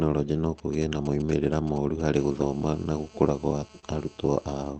tekinolonjĩ no kũgĩe na moimĩrĩro moru harĩ gũthoma na gũkũra kwa arutwo ao.